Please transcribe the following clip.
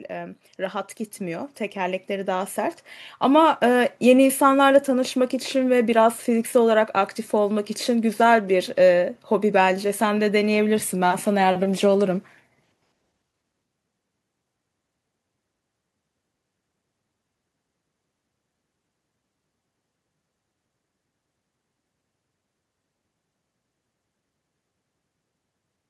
e, rahat gitmiyor. Tekerlekleri daha sert. Ama e, yeni insanlarla tanışmak için ve biraz fiziksel olarak aktif olmak için güzel bir e, hobi bence. Sen de deneyebilirsin. Ben sana yardımcı olurum.